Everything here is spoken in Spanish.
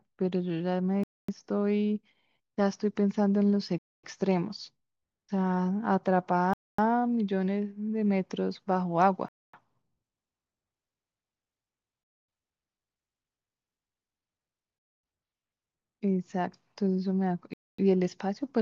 pero yo ya me estoy, ya estoy pensando en los extremos, o sea, atrapada a millones de metros bajo agua. Exacto, entonces eso me da, y el espacio, pues